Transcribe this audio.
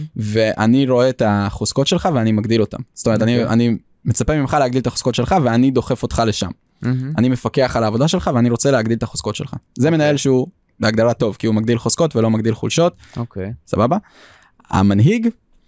ואני רואה את החוזקות שלך ואני מגדיל אותן. זאת אומרת, אני, אוקיי. אני מצפה ממך להגדיל את החוזקות שלך ואני דוחף אותך לשם. אני מפקח על העבודה שלך ואני רוצה להגדיל את החוזקות שלך. זה אוקיי. מנהל שהוא בהגדרה טוב, כי הוא מגדיל חוזקות ולא מגדיל חולשות. אוקיי. סבבה? המנהיג,